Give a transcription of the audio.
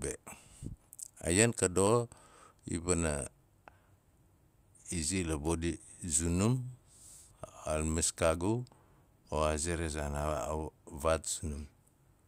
be. A ian ka doxo iwana izi la bodi zunum, a maskaagu o a ze ra zaan a vaat.